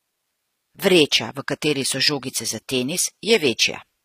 Vreča, v kateri so žogice za tenis, je večja.